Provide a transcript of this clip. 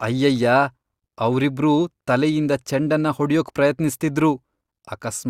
ಅಯ್ಯಯ್ಯಾ! ಅವ್ರಿಬ್ರೂ ತಲೆಯಿಂದ ಚೆಂಡನ್ನ ಹೊಡ್ಯೋಕ್ ಪ್ರಯತ್ನಿಸ್ತಿದ್ರು,